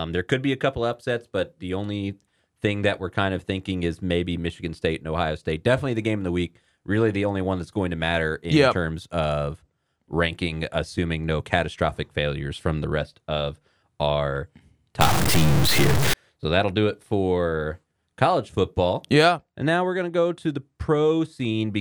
Um, there could be a couple upsets, but the only thing that we're kind of thinking is maybe Michigan State and Ohio State. Definitely the game of the week. Really the only one that's going to matter in yep. terms of ranking, assuming no catastrophic failures from the rest of our top teams here. So that'll do it for college football. Yeah. And now we're going to go to the pro scene